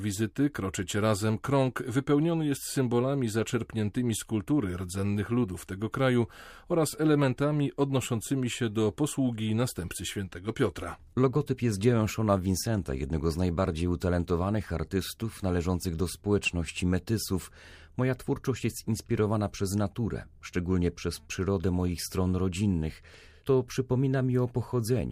wizyty Kroczyć razem krąg wypełniony jest symbolami zaczerpniętymi z kultury rdzennych ludów tego kraju oraz elementami odnoszącymi się do posługi następcy świętego Piotra. Logotyp jest dziełem Shona Vincenta, jednego z najbardziej utalentowanych artystów należących do społeczności metysów, Moja twórczość jest inspirowana przez naturę, szczególnie przez przyrodę moich stron rodzinnych. To przypomina mi o pochodzeniu